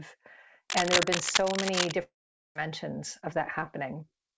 And there have been so many different dimensions of that happening.